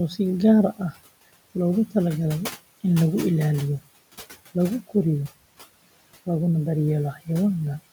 si gaar ah loogu talagalay in lagu ilaaliyo, lagu koriyo, laguna daryeelo xayawaanka